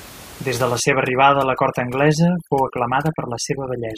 Des de la seva arribada a la cort anglesa fou aclamada per la seva bellesa.